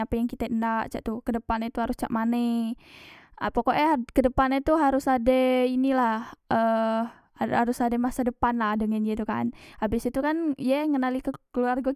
ape yang kitek ndak cak tu kedepane tu harus cak mane a pokok e kedepane tu harus ade ini lah e harus ade masa depanlah dengan ye tu kan habes itu kan ye ngenali ke keluargo